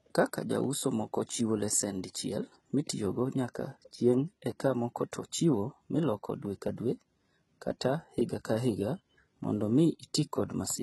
Kaka jouso moko chiwo lesen dichiel mitiyogo nyaka chieng' eka moko to chiwo miloko dwe kadwe kata higa kahiga mondo mii itii kod